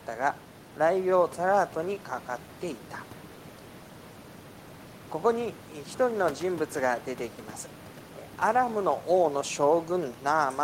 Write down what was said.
たが、雷病ザラートにかかっていた。ここに一人の人物が出てきます。アラムの王の将軍ナーマ